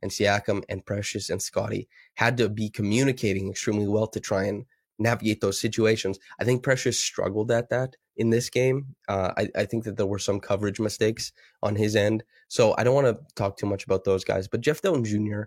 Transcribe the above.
and Siakam and Precious and Scottie had to be communicating extremely well to try and navigate those situations. I think Precious struggled at that in this game. Uh, I, I, think that there were some coverage mistakes on his end, so I don't want to talk too much about those guys. But Jeff Dowtin Jr.